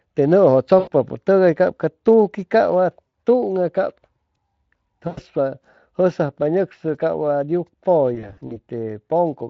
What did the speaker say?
te nʉʉjʉ chʉcpapʉtʉgay cap wa tuŋa jʉsajpa hʉy nʉcsʉ cap wa yucpʉlla ni te pʉnco